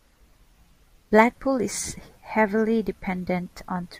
Blackpool is heavily dependent on